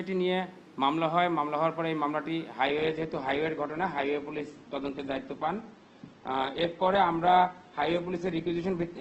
নিয়ে মামলা হয় মামলা হওয়ার পরে এই মামলাটি হাইওয়ে যেহেতু হাইওয়ের ঘটনা হাইওয়ে পুলিশ তদন্তের দায়িত্ব পান এরপরে আমরা হাইওয়ে পুলিশের রিকুইজিশন